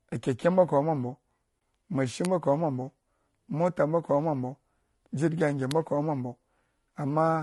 ekeke mbo ka woma mbo, machine bo ka woma mbo, mota mbo ka woma mbo, jirgi angye mbo, mota mbo ka woma mbo. amma